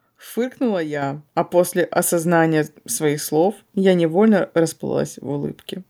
Фыркнула я, а после осознания своих слов я невольно расплылась в улыбке.